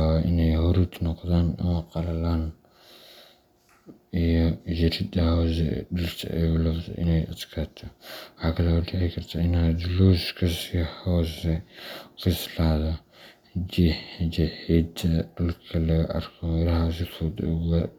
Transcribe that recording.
inay huruud noqdaan ama qallalaan, iyo jirridda hoose ee dhirta oo bilaabta inay adkaato. Waxa kale oo dhici karta in hadduu lawska si hoose u bislaado, jeexidda dhulka laga arko miraha oo si fudud uga